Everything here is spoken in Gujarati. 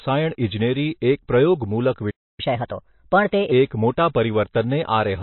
રસાયણ ઇજનેરી એક પ્રયોગમૂલક વિષય હતો, પણ તે એક મોટા પરિવર્તનને આરે